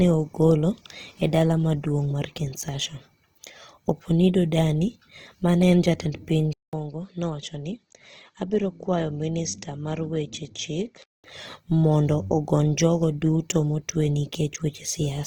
ni e ogolo e dala maduonig ' mar KinishaSaa, Oponido Dani , ma eni jatend piniy Conigo, nowacho nii : "Abiro kwayo miniister mar weche chik monido ogoniy jogo duto motwe niikech weche siasa".